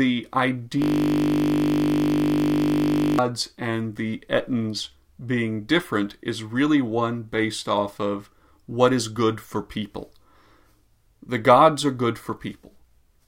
the idea gods and the Ettins being different is really one based off of what is good for people. The gods are good for people.